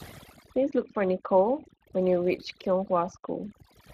Please Look For Nikko when YOU REACH Kong Hwa School